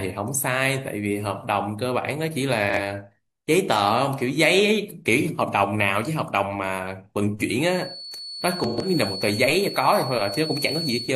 thì không sai tại vì hợp đồng cơ bản nó chỉ là giấy tờ không? kiểu giấy kiểu hợp đồng nào chứ hợp đồng mà vận chuyển á nó cũng giống như là một tờ giấy và có thôi à, chứ nó cũng chẳng có gì hết trơn